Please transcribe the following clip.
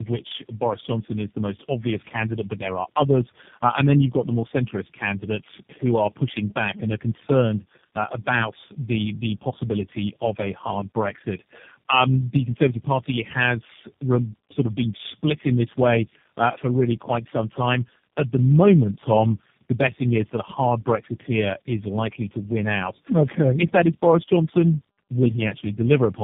which Boris Johnson is the most obvious candidate, but there are others. Uh, and then you've got the more centrist candidates who are pushing back and are concerned uh, about the the possibility of a hard Brexit. Um, the Conservative Party party has re- sort of been split in this way uh, for really quite some time. At the moment, Tom, the betting is that a hard Brexiteer is likely to win out. Okay. If that is Boris Johnson, will he actually deliver upon